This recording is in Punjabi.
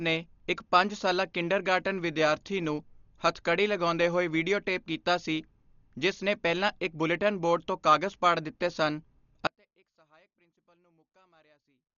ਨੇ ਇੱਕ ਪੰਜ ਸਾਲਾ ਕਿੰਡਰਗਾਰਟਨ ਵਿਦਿਆਰਥੀ ਨੂੰ ਹੱਥਕੜੀ ਲਗਾਉਂਦੇ ਹੋਏ ਵੀਡੀਓ ਟੇਪ ਕੀਤਾ ਸੀ ਜਿਸ ਨੇ ਪਹਿਲਾਂ ਇੱਕ ਬੁਲੇਟਿਨ ਬੋਰਡ ਤੋਂ ਕਾਗਜ਼ ਪਾੜ ਦਿੱਤੇ ਸਨ